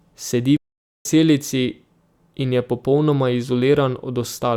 Sedi celici in je popolnoma izoliran od ostalih.